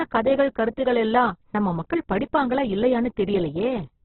கதைகள் கருத்துகள் எல்லாம் நம்ம மக்கள் படிப்பாங்களா இல்லையான்னு தெரியலையே!